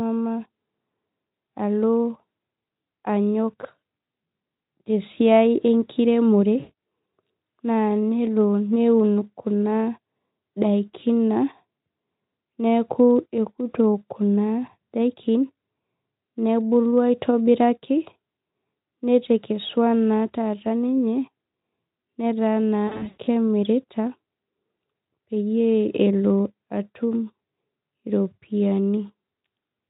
alo anyok tesiai enkiremore na nelo aun na ndakin na neaku ekuto kuna dakin nebulu aitobiraki nataata ninche netaa na kemirita peyie elo iropiyiani.